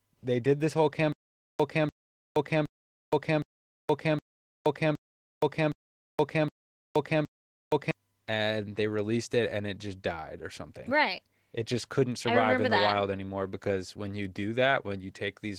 they did this whole campaign and they released it and it just died or something. Right. It just couldn't survive in the that. wild anymore because when you do that, when you take these